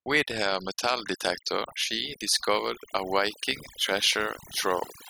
With her metal detector she discovered a Viking treasure trove.